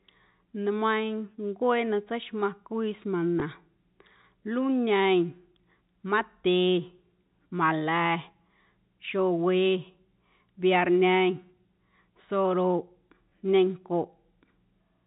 Nmeiiⁿ ncuee na tseixmaⁿ cwii smaⁿna luñe, matye, maala̱, xowe, viarñe, soroꞌ, ñencoꞌ.